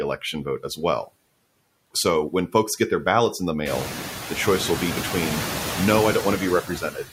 election vote as well. So when folks get their ballots in the mail, the choice will be between no, I don't want to be represented.